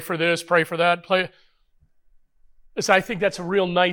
for this, pray for that. Pray. I think that's a real nice